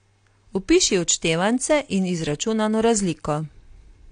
Opiši odštevance in izračunano razliko.